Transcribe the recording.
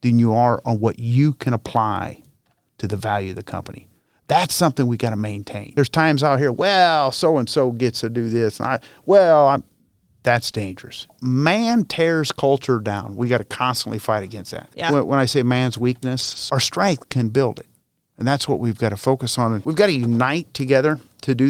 than you are on what you can apply to the value of the company. That's something we got to maintain. There's times out here, well, so and so gets to do this, and I, well, I'm, that's dangerous. Man tears culture down. We got to constantly fight against that. Yeah. When, when I say man's weakness, our strength can build it. And that's what we've got to focus on. we've got to unite together to do